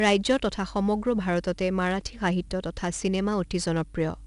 ৰাজ্য তথা সমগ্ৰ ভাৰততে মাৰাঠী সাহিত্য তথা চিনেমা অতি জনপ্ৰিয়।